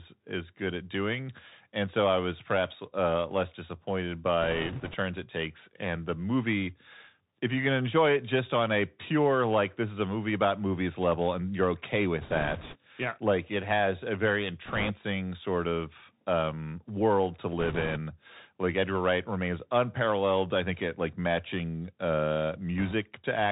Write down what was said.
is good at doing, and so I was perhaps uh, less disappointed by the turns it takes and the movie. If you can enjoy it just on a pure like this is a movie about movies level, and you're okay with that, yeah, like it has a very entrancing sort of um, world to live in. Like Edgar Wright remains unparalleled, I think, at like matching uh, music to